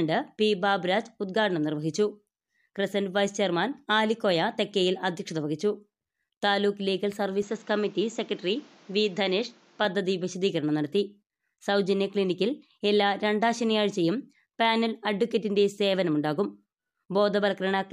P Baburaj ഉദ്ഘാടനം നിർവഹിച്ചു crescent vice chairman Alikoya Thekkeyil അധ്യക്ഷത വഹിച്ചു taluk legal services committee secretary V Dhanesh പദ്ധതി വിശദീകരണം നടത്തി സൗജന്യ ക്ലിനിക്കിൽ എല്ലാ രണ്ടാം ശനിയാഴ്ചയും പാനൽ അഡ്വക്കേറ്റിന്റെ സേവനമുണ്ടാകും ബോധവൽക്കരണ